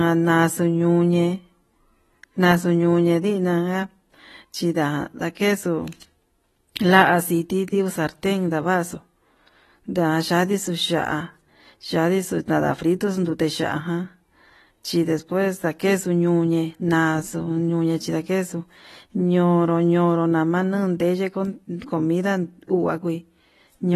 ján ndañaxuu ñuñe naxuu yune ndina nga'a chinda ndakexu la'a aciti ndiu salten vaso ya yandixu ya'á, ya'á ndixu nadafritu nudi ya'a jan chi espues dakexuu ñuñe naxuu ñune chindakexu ñonro ñonro nama nunde yekon comida nunga kui,